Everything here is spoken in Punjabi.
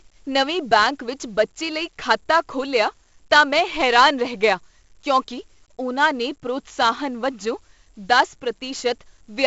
ਨਵੇਂ ਬੈਂਕ ਵਿੱਚ ਬੱਚੇ ਲਈ ਖਾਤਾ ਖੋਲ੍ਹਿਆ ਤਾਂ ਮੈਂ ਹੈਰਾਨ ਰਹਿ ਗਿਆ ਕਿਉਂਕਿ ਉਨ੍ਹਾਂ ਨੇ ਪ੍ਰੋਤਸਾਹਨ ਵਜੋਂ ਦਸ ਪ੍ਰਤੀਸ਼ਤ